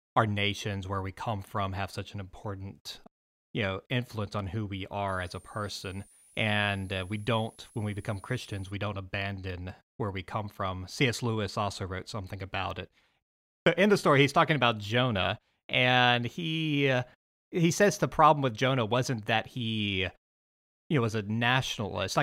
our nations, where we come from, have such an important, you know, influence on who we are as a person. And uh, we don't, when we become Christians, we don't abandon where we come from. C.S. Lewis also wrote something about it. So in the story, he's talking about Jonah, and he uh, he says the problem with Jonah wasn't that he you know, was a nationalist. Like